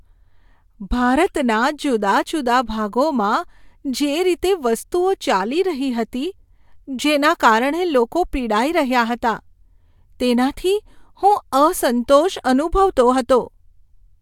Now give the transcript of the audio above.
ભારતના જુદા જુદા ભાગોમાં જે રીતે વસ્તુઓ ચાલી રહી હતી જેના કારણે લોકો પીડાઈ રહ્યા હતા તેનાથી હું અસંતોષ અનુભવતો હતો.